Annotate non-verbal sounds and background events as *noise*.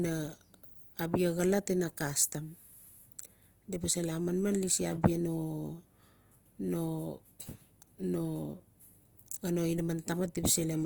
ina abua xolot ina kastam *noise* di ba se la manman lisi abiaa no-no *noise* no xano inaman tamat diba se